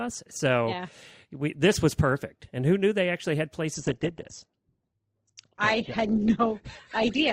us. So yeah. we this was perfect. And who knew they actually had places that did this? I yeah. had no idea.